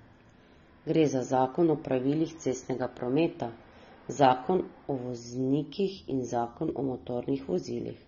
Gre za zakon o pravilih cestnega prometa, zakon o voznikih in zakon o motornih vozilih.